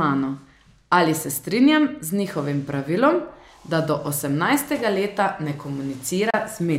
mano, ali se strinjam z njihovim pravilom, da do osemnajstega leta ne komunicira z